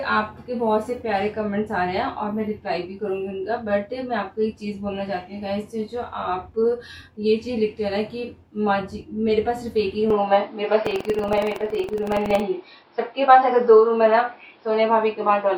आपके बहुत से प्यारे कमेंट्स आ रहे हैं और मैं रिप्लाई भी करूँगी उनका बट मैं आपको एक चीज़ बोलना चाहती हूँ गाइस जो आप ये चीज़ लिखते हो ना कि माँ जी मेरे पास सिर्फ एक ही रूम है मेरे पास एक ही रूम है मेरे पास एक ही रूम है नहीं सबके पास अगर दो रूम है ना सोने भाभी के पास डॉली